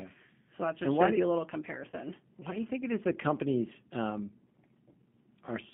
So that just shows you a little comparison. Why do you think it is that companies um, are